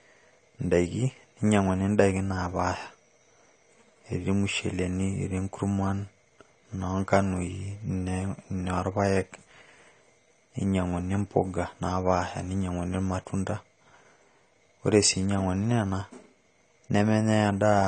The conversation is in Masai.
in`daikin, ninyiang`uni n`daikin naapaasha. Etii irmusheleni, etii nkurman , etii nkanoi noo irpaek, ninyiang`uni mpuka napaasha ninyiang`uni irmatunda. Ore sii inyiang`uni nena nemenyai en`daa